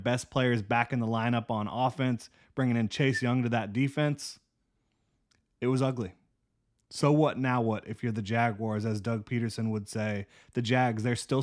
best players back in the lineup on offense, bringing in Chase Young to that defense it was ugly. So what now what if you're the Jaguars as Doug Pederson would say, the Jags they're still